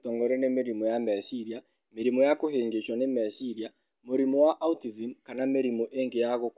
ndũngĩtongorio nĩ mĩrimũ ya meciria, mĩrimũ ya kũhĩngĩcwo nĩ meciria, mũrimũ wa autism, kana mĩrimũ ĩngĩ ya